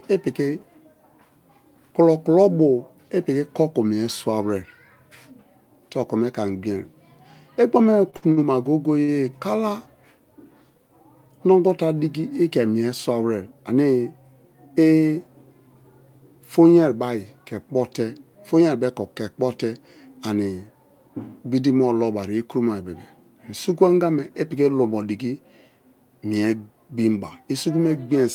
i piki kulo-kulo bo i pi̱ki̱ koku me swawere te okome ke ani gai-e. Igbome kuno ma goye-goye-e kala nogwo te digi i ke mie swawere ane i foinye be̱ ayi foinyebe co̱ck ke̱ kpo̱ te ani gbidi me̱ oloba i̱ kromari bebe-e̱ suku anga me i piki lumo̱ diki mie gbin ba i suku me gbin